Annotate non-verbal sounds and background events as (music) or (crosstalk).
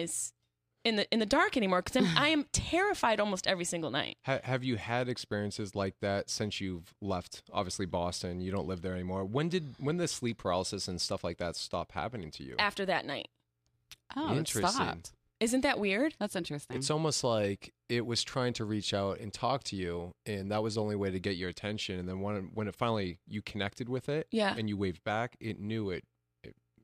eyes in the in the dark anymore because (sighs) I am terrified almost every single night. Ha- have you had experiences like that since you've left? Obviously, Boston. You don't live there anymore. When did when the sleep paralysis and stuff like that stop happening to you? After that night. Oh, interesting. Isn't that weird? That's interesting. It's almost like it was trying to reach out and talk to you, and that was the only way to get your attention. And then when when it finally you connected with it, yeah. and you waved back, it knew it